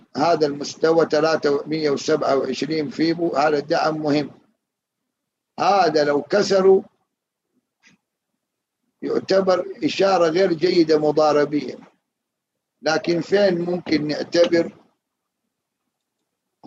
هذا المستوى 327 فيبو هذا دعم مهم هذا لو كسروا يعتبر إشارة غير جيدة مضاربية لكن فين ممكن نعتبر